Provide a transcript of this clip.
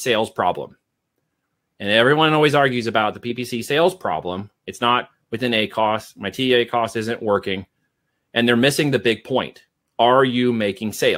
sales problem. And everyone always argues about the PPC sales problem. It's not within ACoS. My TACoS isn't working. And they're missing the big point. Are you making